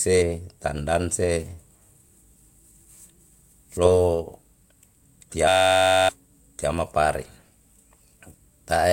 se tandan se lo tiaman tiama pare ta'e